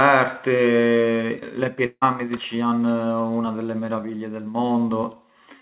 diserti, le piramidi çë jan una delle meraviglie del mondo,